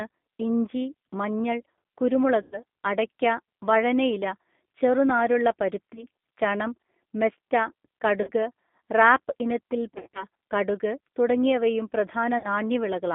ഇഞ്ചി, മഞ്ഞൾ, കുരുമുളക്, അടയ്ക്ക, വഴനയില, ചെറുനാരുള്ള പരുത്തി, ചണം, മെസ്റ്റ, കടുക്, റാപ് ഇനത്തില്‍പ്പെട്ട കടുക്, തുടങ്ങിയവയും പ്രധാന നാണ്യവിളകളാണ്.